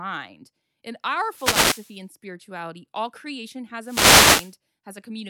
mind. In our philosophy and spirituality, all creation has a mind, has a